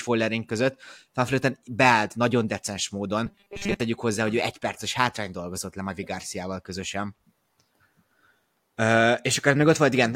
Follering között. Fanflöten beállt nagyon decens módon, és ugye tegyük hozzá, hogy ő egy perces hátrány dolgozott le Mavi Garciával közösen. Uh, és akkor meg ott volt, igen, uh,